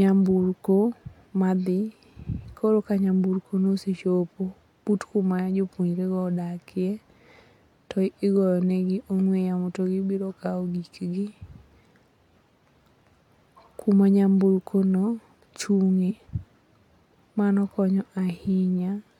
nyamburko madhi. Koro ka nyamburkono osechopo but kuma jopuonjrego odakie to igonegi ong'we yamo to gibiro kawo gikgi kuma nyamburkono chung'e. Mano konyo ahinya.